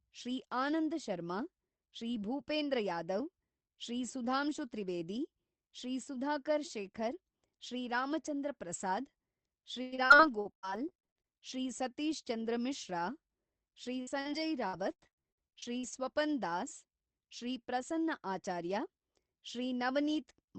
Shri Anand Sharma, Shri Bhupender Yadav, Shri Sudhanshu Trivedi, Shri Sudhakar Shekhar, Shri Ramchandra Prasad, Shri Ramgopal, Shri Satish Chandra Mishra, Shri Sanjay Raut, Shri Swapan Das, Shri Prasanna Acharya, Shri Navneet